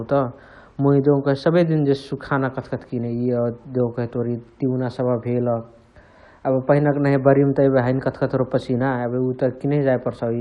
जौत मुइ देउकही सबे दिन जेससु खान कथकथी किने इअ देउकही तोर तिउना सबह भेल । एबे पहिनाक नहिया बरिमता एबे हैने कथकथी रोपसी ना एबे उत किनही जाए पर्साऔ